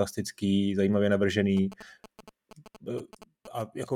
fantastický, zajímavě navržený a jako